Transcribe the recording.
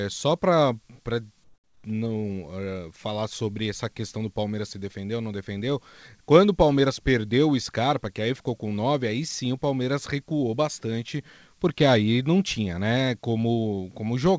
só para não uh, falar sobre essa questão do Palmeiras se defendeu ou não defendeu. Quando o Palmeiras perdeu o Scarpa, que aí ficou com 9, aí sim o Palmeiras recuou bastante, porque aí não tinha, né, como, como